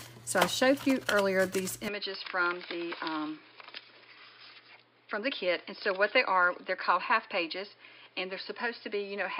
So I showed you earlier these images from the um, from the kit. And so what they are, they're called half pages, and they're supposed to be, you know,